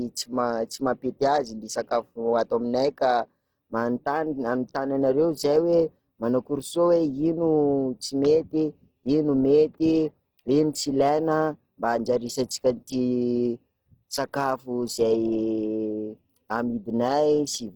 tsy- tsy ma- mapety azy ny sakafo ato aminay ka manontany- anontany anareo zay hoe manakory soa hoe ino tsy mety, ino mety, ino tsy ilaina mba andrarisantsika ty sakafo izay amidinay sy